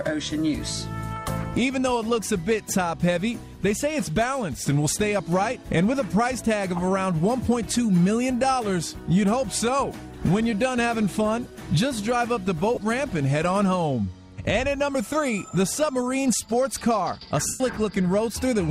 ocean use. Even though it looks a bit top heavy, they say it's balanced and will stay upright, and with a price tag of around $1.2 million, you'd hope so. When you're done having fun, just drive up the boat ramp and head on home. And at number three, the Submarine Sports Car, a slick looking roadster that